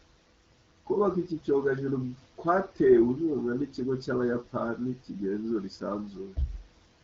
Kubaka iki cyogajuru kwatewe inkunga n’Ikigo cy’Abayapani kigenzura isanzure.